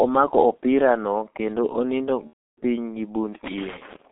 omako opira no kendo onido piny gi bund iye.